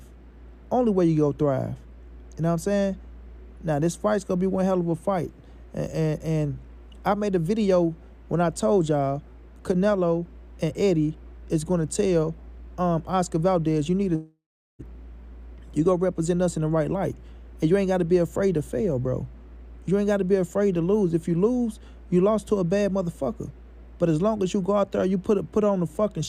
Only way you go thrive. You know what I'm saying? Now this fight's gonna be one hell of a fight. And and, and I made a video when I told y'all Canelo and Eddie is gonna tell um, Oscar Valdez, you need to you go represent us in the right light. And you ain't got to be afraid to fail, bro. You ain't got to be afraid to lose. If you lose, you lost to a bad motherfucker. But as long as you go out there, you put it, put on the fucking